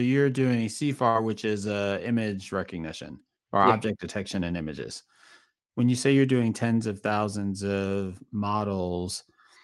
you're doing CIFAR, which is uh, image recognition or yeah. object detection in images. When you say you're doing tens of thousands of models,